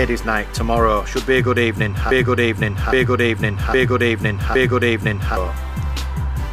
Ladies Night tomorrow. Should be a good evening. Hashtag